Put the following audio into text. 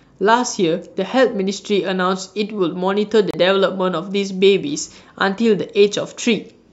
last year the health ministry announced IT would monitor the development of these babies until the age of three